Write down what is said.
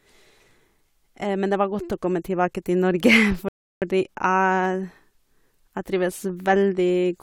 Men det var godt å komme tilbake til Norge, fordi jeg jeg trives veldig